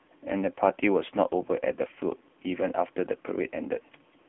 and the party was not over at the float even after the parade ended